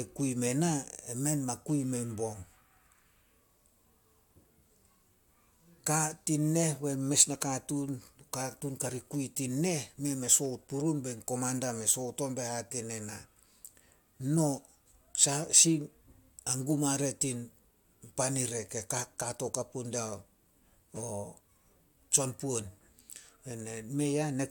kui me i na, emen ma kui men bong. Ka tin neh, bei mes nakatuun, katuun kari kui tin neh, mei me soot purun bei komanda me soot on be hate nena, "No, si a gum are tin pan ire ke ka- kato kapu diao, o tsonpuan." "Mei ah, ne